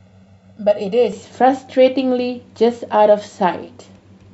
but it is frustratingly just out of sight